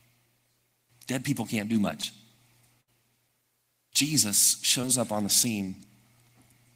Dead people can't do much. Jesus shows up on the scene